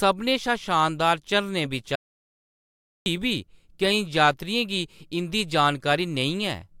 सभनें शा शानदार झरनें बिच्चा बी केईं यात्रियें गी इंʼदी जानकारी नेईं ऐ।